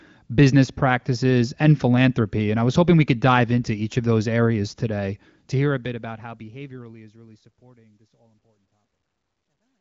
business practices, and philanthropy. And I was hoping we could dive into each of those areas today to hear a bit about how behaviorally is really supporting this all important topic. Definitely.